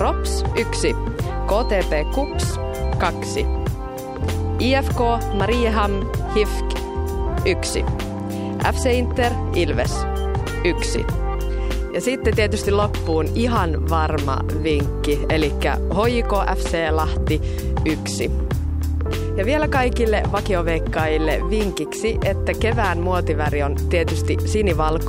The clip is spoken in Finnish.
ROPS 1, KTP KUPS 2. IFK Mariehamn HIFK 1. FC Inter Ilves 1. Ja sitten tietysti loppuun ihan varma vinkki, eli HJK FC Lahti 1. Ja vielä kaikille vakioveikkaajille vinkiksi, että kevään muotiväri on tietysti sinivalkoinen